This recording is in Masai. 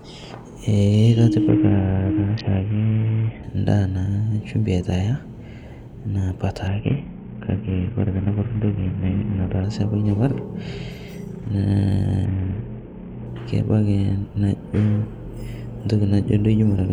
Ee atipika taapa shimbi endaa naa ore tenaparru entoki nataase apa, entoki duo